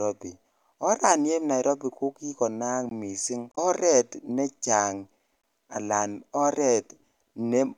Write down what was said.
Nairobi, orani eb nairobi ko kikonaak mising, oreet nechang alaan oreet